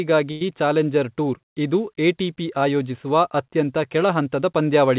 Challenger tour, ಇದು ATP. ಆಯೋಜಿಸುವ ಅತ್ಯಂತ ಕೆಳಹಂತದ ಪಂದ್ಯಾವಳಿಯಾಗಿದೆ.